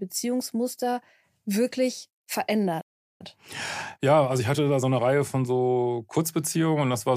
Beziehungsmuster wirklich verändert? Ja, also ich hatte da so eine Reihe von so Kurzbeziehungen und das war